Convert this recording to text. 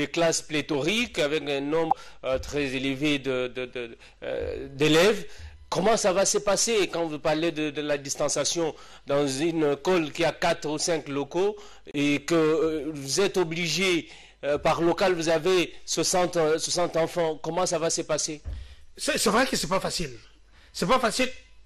classes pléthoriques avec un nombre euh, très élevé euh, d'élèves. Comment ça va se passer quand vous parlez de, la distanciation dans une école qui a quatre ou cinq locaux et que vous êtes obligé, par local, vous avez 60, 60 enfants, comment ça va se passer C'est vrai que c'est pas facile. C'est pas facile